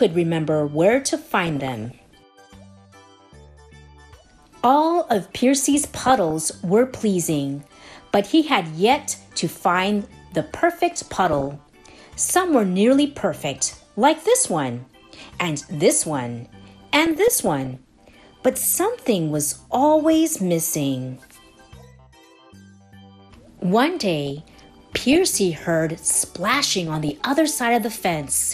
could remember where to find them. All of Percy's puddles were pleasing, but he had yet to find the perfect puddle. Some were nearly perfect, like this one, and this one, and this one, but something was always missing. One day, Percy heard splashing on the other side of the fence.